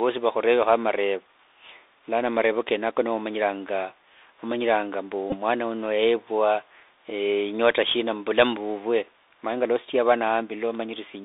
bosi bahureveho amarebo, lano amarebo kene ako nomanyiranga mbu mwana uno yebwa nyota shina mubulamu bubwe. Omanye ngalwa osutia bana aambi nilwomanyisiringia